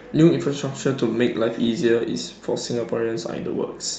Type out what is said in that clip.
new infrastructure to make life easier is for Singaporeans are in the works